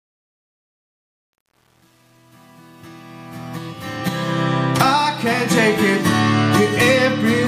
go. can't take it everywhere